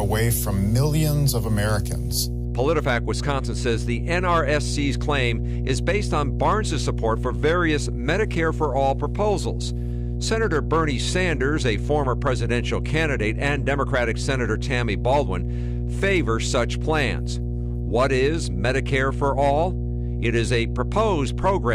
away from millions of Americans. PolitiFact Wisconsin says the NRSC's claim is based on Barnes' support for various Medicare for All proposals. Senator Bernie Sanders, a former presidential candidate, and Democratic Senator Tammy Baldwin favor such plans. What is Medicare for All? It is a proposed program